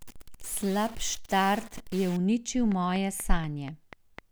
Slab štart je uničil moje sanje.